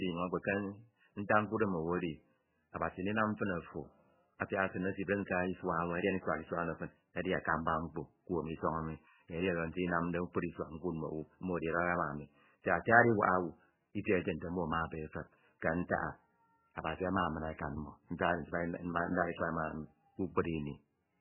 edinyuñ okud ke ntak nkudde mm'owu edi Abasi ndinam fin ofo afiak esin esi fin esin ke isua ewen adian isua ono fin edi akamba mkpo k'isọñ emi, enye edi oro nsinamde kpukpru isua nkud mm'owu, mmo edidara ma ami siak ati adiwak owu itiehetie nte mmo amaebe etep ke ntak ah Abasi ama min akan mmo, ntak edi oro udaha isua emana mmi kpukpru ini.